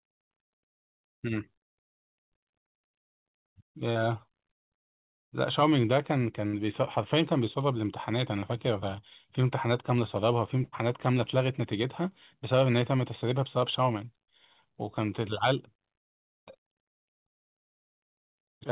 امم يا لا شاومينج ده كان كان بيص... حرفيا كان بيسرب الامتحانات انا فاكر في امتحانات كامله سربها وفي امتحانات كامله اتلغت نتيجتها بسبب ان هي تم تسريبها بسبب شاومينج وكانت العل...